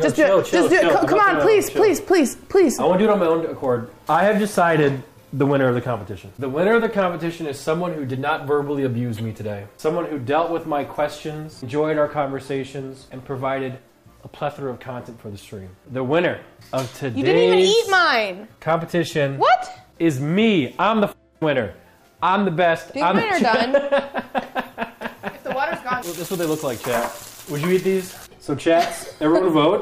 just chill, do it. Chill, just do chill, it. Come on, please, please, please, please. I want to do it on my own accord. I have decided the winner of the competition. The winner of the competition is someone who did not verbally abuse me today. Someone who dealt with my questions, enjoyed our conversations, and provided a plethora of content for the stream. The winner of today's you didn't even eat mine. competition what? is me. I'm the winner. I'm the best. Do I'm the winner done. the water's gone. This is what they look like, chat. Would you eat these? So chats, everyone vote.